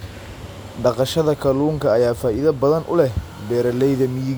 Dhaqashada kalluunka ayaa faa'iido badan u leh beeralayda miyiga.